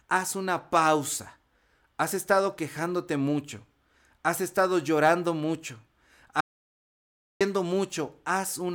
Haz una pausa. Has estado quejándote mucho. Has estado llorando mucho. Has sufriendo mucho. Haz